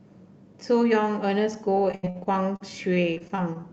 Zhu Hong Ernest Goh and Chuang Hsueh Fang